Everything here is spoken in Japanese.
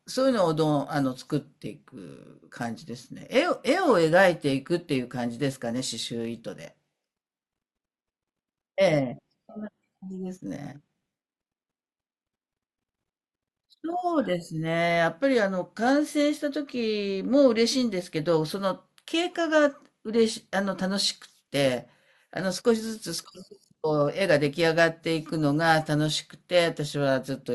そういうのをどん、あの、作っていく感じですね。絵を、絵を描いていくっていう感じですかね、刺繍糸で。ええ。そんな感じですね。そうですね。やっぱりあの、完成した時も嬉しいんですけど、その経過が嬉し、あの、楽しくって、あの、少しずつ少しずつこう、絵が出来上がっていくのが楽しくて、私はずっと